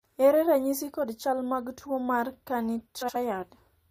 ere ranyisi kod chal mag tuo mar Kani triad?